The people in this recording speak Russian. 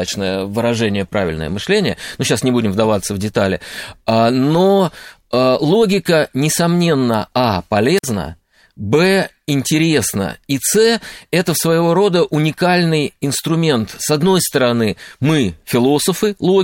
удачное выражение «правильное мышление». Но ну, сейчас не будем вдаваться в детали. А, но а, логика, несомненно, а, полезна, б, интересна И С – это своего рода уникальный инструмент. С одной стороны, мы философы